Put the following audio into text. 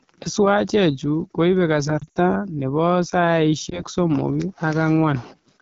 Eswachek chuu koibee kasarta nebaa saiashek somok ak agwan